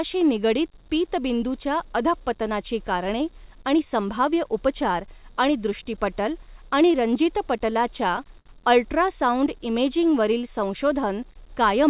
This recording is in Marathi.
निगडीत पीतबिंदूच्या अधःपतनाची कारणे आणि संभाव्य उपचार आणि दृष्टीपटल आणि रंजितपटलाच्या अल्ट्रासाऊंड इमेजिंगवरील संशोधन कायम